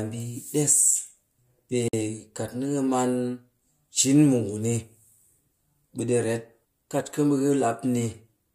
mbii ɗess. Pee kat ni ka man cin mu nguni, ɓe ɗi ret. Kat ka mbaa ka lap ni,